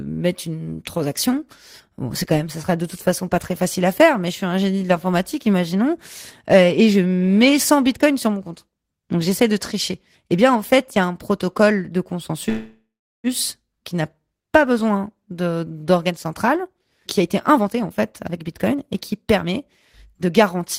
mette une transaction. Bon, c'est quand même, ça sera de toute façon pas très facile à faire, mais je suis un génie de l'informatique, imaginons, euh, et je mets 100 bitcoins sur mon compte. Donc j'essaie de tricher eh bien, en fait, il y a un protocole de consensus qui n'a pas besoin d'organes central, qui a été inventé, en fait, avec Bitcoin et qui permet de garantir